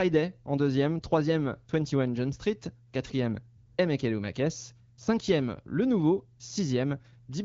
Friday en deuxième. Troisième, 21 John Street. Quatrième, ou Makes. Cinquième, Le Nouveau. Sixième, 10